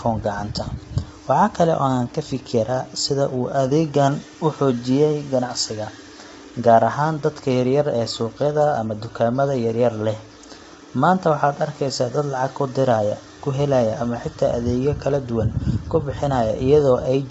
gacanta. Waxaa kale oo aan ka fikiraa sida uu adeeggan u xoojiyay ganacsiga, gaar ahaan dadka yaryar ee suuqyada ama dukaamada yar yar leh. Maanta waxaad arkeysaa dad lacag ku diraya, ku helaya ama xitaa adeegyo kala duwan ku bixinaya iyadoo ay